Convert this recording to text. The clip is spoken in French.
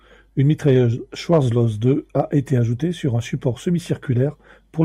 Une mitrailleuse Schwarzlose de a été ajoutée sur un support semi-circulaire pour